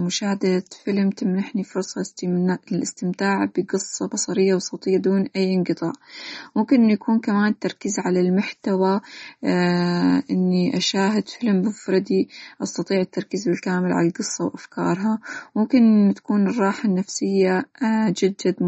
مشاهدة فيلم تمنحني -فرص- فرصتي من الاستمتاع بقصة بصرية، وصوتية دون أي إنقطاع، ممكن إنه يكون كمان التركيز على المحتوى إني أشاهد فيلم بمفردى، استطيع التركيز بالكامل على القصة، وأفكارها، ممكن إنه تكون الراحة النفسية جد جد